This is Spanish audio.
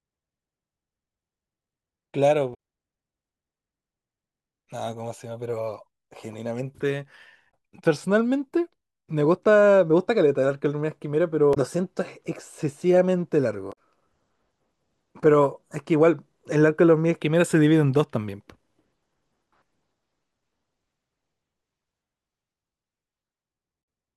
Claro, No, cómo se llama, pero genuinamente. personalmente me gusta, me gusta caleta el Arca de Luminas Quimera, pero lo siento, es excesivamente largo. Pero es que igual el Arca de Luminas Quimera se divide en dos también.